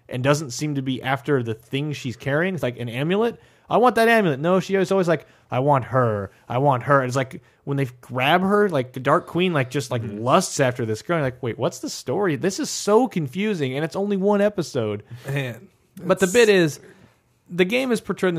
and doesn't seem to be after the thing she's carrying. It's like an amulet. I want that amulet. No, she is always like, I want her. I want her. it's like when they grab her, like the Dark Queen, like just like mm. lusts after this girl. like, wait, what's the story? This is so confusing, and it's only one episode. Man, but the bit is the game is portrayed in